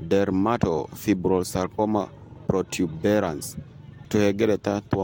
dermatofibrosarcoma protuberans, tũhengereta twa